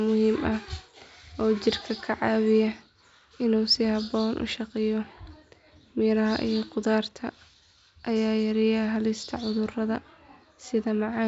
muhiim ah oo jirka ka caawiya inuu si habboon u shaqeeyo. Miraha iyo khudaarta ayaa yareeya halista cudurrada sida macaanka,